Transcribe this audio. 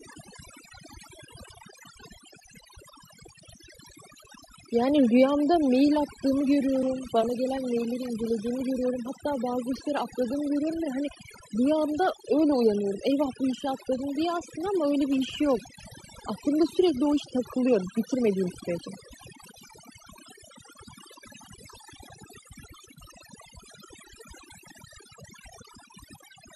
Yani rüyamda mail attığımı görüyorum. Bana gelen mailleri incelediğimi görüyorum. Hatta bazı işleri atladığımı görüyorum ve hani rüyamda öyle uyanıyorum. Eyvah bu işi atladım diye aslında ama öyle bir iş yok. Aklımda sürekli o iş takılıyor bitirmediğim sürece.